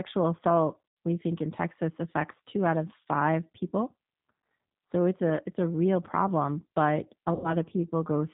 sexual assault we think in Texas affects two out of five people. So it's a it's a real problem, but a of people go